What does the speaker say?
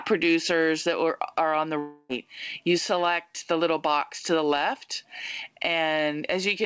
producers that are, are on the right. You select the little box to the left, and as you can